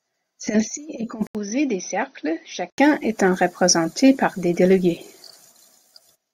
Celle-ci est composée des cercles, chacun étant représenté par des délégués.